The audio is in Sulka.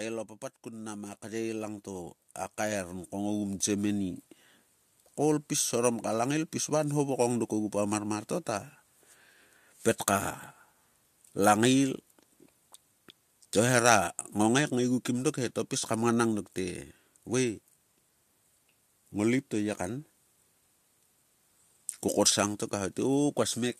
tkael o papat kun mnam a kyei langto. A kaer nkong o gu mgemeni. Tkaol pis orom ka langail. Tpis va nho vokong dok ogu pa marmar to ta pet ka langail to hera ngongae kngae gu kim dok he to pis ka mnganang dok he te, vae, ngoleip to, yekan? Ko korsang to kua havae te, o-kua smek